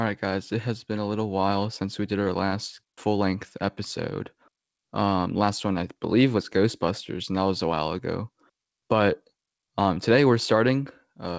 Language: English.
Alright, guys, it has been a little while since we did our last full length episode. Um, last one, I believe, was Ghostbusters, and that was a while ago. But um, today we're starting, uh,